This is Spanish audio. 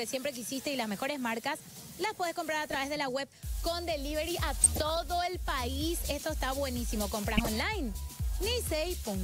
que siempre quisiste y las mejores marcas las puedes comprar a través de la web con delivery a todo el país. Esto está buenísimo. Compras online. nisei.com.